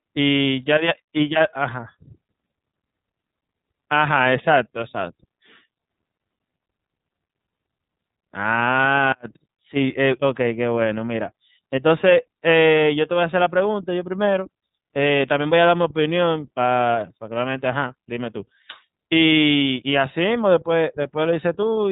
Y ya, de- y ya, ajá, ajá, exacto, exacto. Ah, sí, eh, ok, qué bueno, mira. Entonces, eh, yo te voy a hacer la pregunta, yo primero. Eh, también voy a dar mi opinión para pa, pa ajá, dime tú. Y, y así mismo, después, después lo dices tú